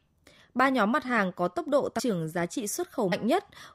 Ba nhóm mặt hàng có tốc độ tăng trưởng giá trị xuất khẩu mạnh nhất